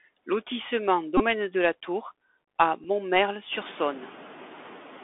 Lotissement Domaine de la Tour à Montmerle-sur-Saône